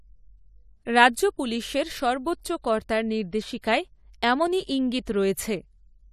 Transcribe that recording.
রাজ্য পুলিশের সর্বোচ্চ কর্তার নির্দেশিকায়, এমনই ঈঙ্গিত রয়েছে